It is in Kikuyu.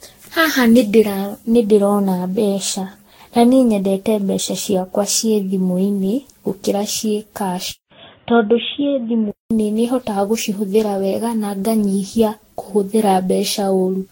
Haha nĩ ndĩrona mbeca, na niĩ nyendete mbeca ciakwa ciĩ thimũ-inĩ gũkĩra ciĩ cash. Tondũ ciĩ thimũ-inĩ nĩ hotaga gũcihũthĩra wega na nganyihia kũhũthĩra mbeca ũru,